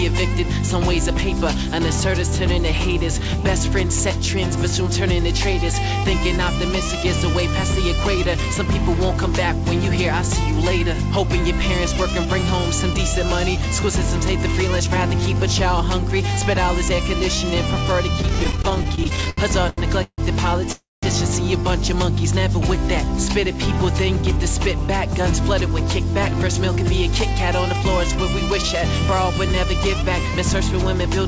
evicted. Some ways of paper, an assertors turning to haters. Best friends set trends, but soon turning to traitors. Thinking optimistic is the way past the equator. Some people won't come back when you hear, I see you later. Hoping your parents work and bring home some decent money. School systems hate the freelance, rather keep a child hungry. Spit out his air conditioning, prefer to keep it funky. Huzzah, neglected politicians, see a bunch of monkeys, never with that. Spit at people, then get the spit back. Guns flooded with kickback, first milk and be a Kit Kat on the floor is where we wish at. Broad but never give back. Been search for women,